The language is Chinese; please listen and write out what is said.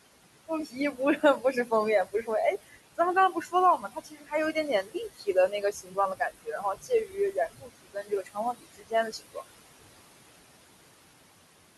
书皮不是不是封面，不是封面。哎，咱们刚刚不说到了吗？它其实还有一点点立体的那个形状的感觉，然后介于圆柱体跟这个长方体之间的形状，